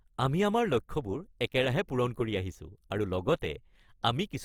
আমি আমাৰ লক্ষ্যবোৰ একেৰাহে পূৰণ কৰি আহিছো আৰু লগতে আমি